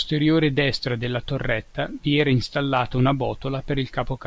posteriore destra della torretta vi era installata una botola per il capocarro.